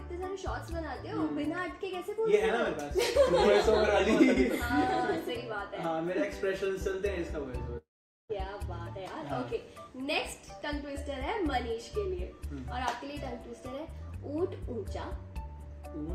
इतने सारे शॉट्स बनाते हो हम्म। बिना अटके कैसे बोलते ये है ना मेरे पास वाली हाँ, सही बात है एक्सप्रेशन हाँ, चलते हैं इसका वॉइस ओवर क्या बात है यार ओके नेक्स्ट टंग ट्विस्टर है मनीष के लिए हम्म। और आपके लिए टंग ट्विस्टर है ऊंचा ऊंट